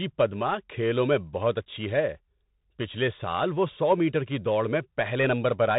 پدما کھیلوں میں بہت اچھی ہے۔ پچھلے سال وہ سو میٹر کی دوڑ میں پہلے نمبر پر آئی